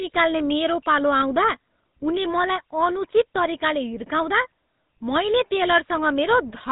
निकाल्ने मेरो पालो आउँदा उनले मलाई अनुचित तरिकाले हिर्काउँदा मैले टेलरसँग मेरो